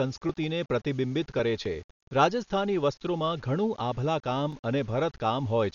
સંસ્કૃતિને પ્રતિબિંબિત કરે છે, રાજસ્થાની વસ્ત્રોમાં ઘણું આભલાકામ અને ભરતકામ હોય